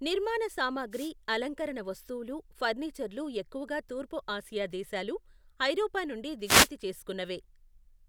నిర్మాణ సామగ్రి, అలంకరణ వస్తువులు, ఫర్నిచర్లు ఎక్కువగా తూర్పు ఆసియా దేశాలు, ఐరోపా నుండి దిగుమతి చేసుకున్నవే.